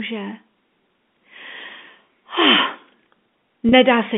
Ah, nedá se